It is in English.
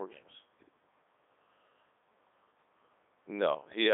games. No, he has